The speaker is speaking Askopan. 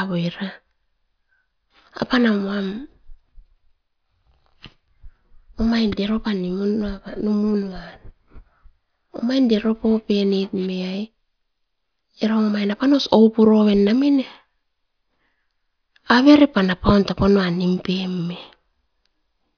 papuira, apanam wam omain dero pan nimun noava numu nua. Omain dero popinet me ai, era omait apan os opuroven na mine avere pan apaun tapunuan nim pem me.